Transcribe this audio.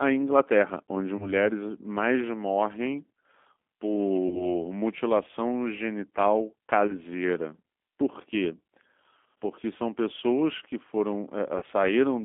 a Inglaterra, onde mulheres mais morrem por mutilação genital caseira. Por quê? Porque são pessoas que foram, eh, saíram